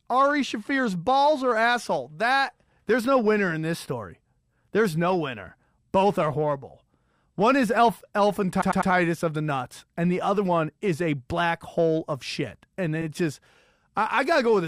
Ari Shaffir's balls or asshole? That, there's no winner in this story. There's no winner. Both are horrible. One is Elf Elfintitis of the Nuts, and the other one is a black hole of shit. And it just, I, I gotta go with